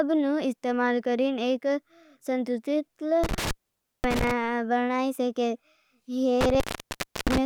सबनु इस्तेमाल करें। एक संतुत्रितल बनाई सकें। हेरें